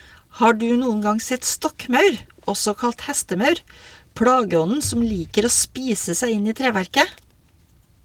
Har du noen gang sett stokkmaur, også kalt hestemaur, plageånden som liker å spise seg inn i treverket?